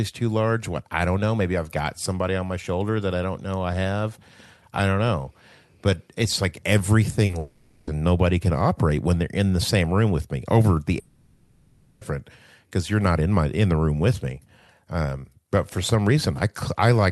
is too large. What I don't know. Maybe I've got somebody on my shoulder that I don't know I have. I don't know. But it's like everything and nobody can operate when they're in the same room with me. Over the different because you're not in my in the room with me. Um, but for some reason, I cl- I like